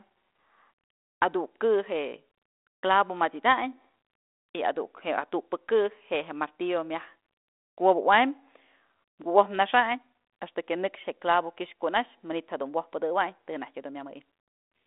adukë je'e clavo mat'sidayn y aduk je'e ja tukpë ke'e je'e je martillo myak kuwobëwaym kuwopnaxayn axta kyënëkx je'e clavo kyëx kuna'ax manytë jedun wojpëdëwayn të najtyë dun myëmëy.